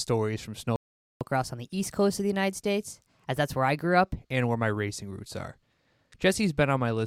stories from snowcross on the east coast of the United States, as that's where I grew up and where my racing roots are. Jesse's been on my list